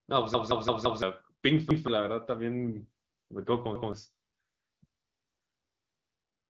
no, pues sí, o sea, Pink Floyd, la verdad, también me quedo con ganas.